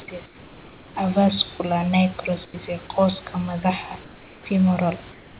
avascular necrosis ee qoyska madaxa femoral?